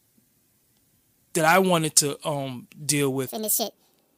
that I wanted to um deal with in this shit